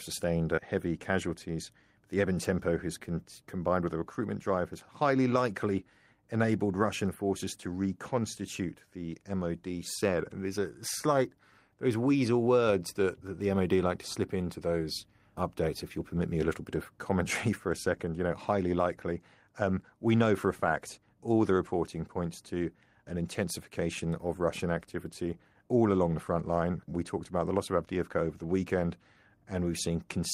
sustained uh, heavy casualties. The ebb in tempo has con- combined with a recruitment drive is highly likely enabled Russian forces to reconstitute, the MOD said. And there's a slight, those weasel words that, that the MOD like to slip into those updates, if you'll permit me a little bit of commentary for a second, you know, highly likely. Um, we know for a fact all the reporting points to an intensification of Russian activity all along the front line. We talked about the loss of Avdiivka over the weekend, and we've seen